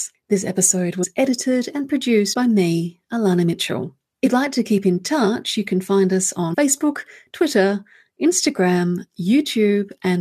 This episode was edited and produced by me, Elana Mitchell. If you'd like to keep in touch, you can find us on Facebook, Twitter, Instagram, YouTube, and